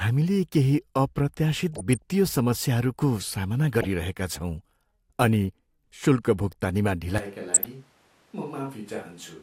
हामीले केही अप्रत्याशित वित्तीय समस्याहरूको सामना गरिरहेका छौँ अनि शुल्क भुक्तानीमा ढिलाइका लागि म माफी चाहन्छु।